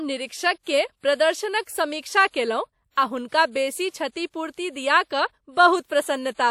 निरीक्षक केर प्रदर्शनक समीक्षा कयलहुँ आ हुनका बेसी क्षतिपूर्ति दिया कऽ बहुत प्रसन्नता